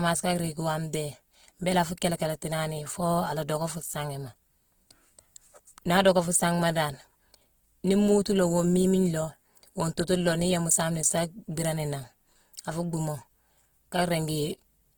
mass ka riik waame ndhéé. Mbééla afu kéle- kéléti naa yi foo ala docka fuu sangima. Naa docka fuu sangema dan, nii muutu loo, woo mmiimigne loo, ntuutude loo, ni yamma saame ni sa bhiirani nangh, afu bhuumo, a ringii